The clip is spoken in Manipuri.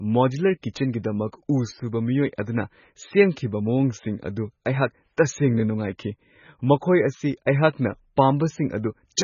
ꯃꯣꯗ꯭ꯌꯨꯂꯔ ꯀꯤꯆꯟꯒꯤꯗꯃꯛ ꯎ-ꯁꯨꯕ ꯃꯤꯑꯣꯏ ꯑꯗꯨꯅ ꯁꯦꯝꯈꯤꯕ ꯃꯋꯣꯡꯁꯤꯡ ꯑꯗꯨ ꯑꯩꯍꯥꯛ ꯇꯁꯦꯡꯅ ꯅꯨꯡꯉꯥꯏꯈꯤ ꯫ ꯃꯈꯣꯏ ꯑꯁꯤ ꯑꯩꯍꯥꯛꯅ ꯄꯥꯝꯕꯁꯤꯡ ꯑꯗꯨ ꯆꯞ